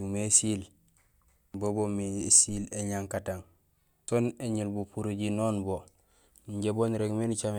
ésiil bo boomé ésiil éñankatang soon éñul bucaŋéni noon bo injé bo nirégmé nicaméné